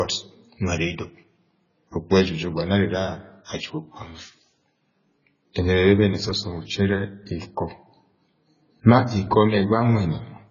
nungo are ga idok Okpuga ẹjujuk wanọ are ara ajuk Okpuga ẹnẹb ẹbẹbẹnẹ, sẹ ọsọm uchẹrẹ ikọ, nọ ato ikọ onegwa anwẹni